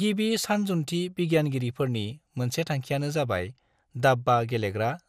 गिबि सानजुन्थि बिगियानगिरिफोरनि मोनसे थांखिआनो जाबाय दाब्बा गेलेग्रा